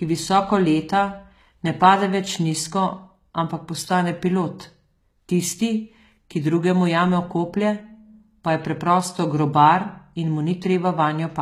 ki visoko leta, ne pade več nizko, ampak postane pilot, tisti, ki drugemu jamo koplje, pa je preprosto grobar in mu ni treba vanjo